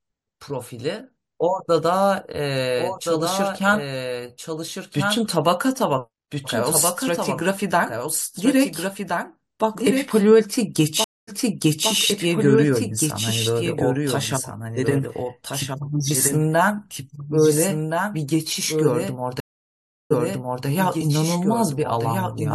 profili. Orada da e, çalışırken Bütün tabaka tabaka o stratigrafiden direkt bak epipaleolitik geçiş diye görüyor insan. Hani böyle o taş altların tipolojisinden böyle bir geçiş gördüm orada. Ya inanılmaz bir alan bu ya